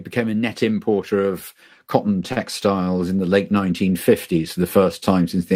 became a net importer of cotton textiles in the late 1950s, the first time since the Industrial